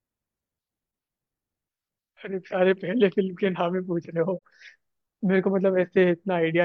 अरे सारे पहले फिल्म के नाम ही पूछ रहे हो मेरे को मतलब ऐसे इतना आइडिया